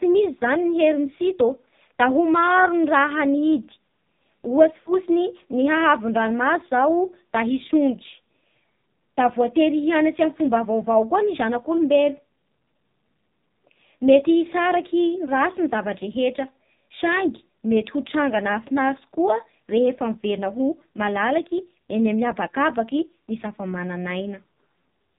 tsy misy zany ny hery misintô da ho maro ny raha hanidy. Ohatsy fotsiny ny ahavo-dranomasy zao da hisonjotsy. Da voatery hianatsy amin'ny fomba vaovao koa ny zanak'olombelo. Mety hisaraky, ratsy ny zavadrehetra, saingy mety tranga mahafinaritsy koa rehefa miverina malalaky eny amin'ny habakabaky ny zava-manan'iaina.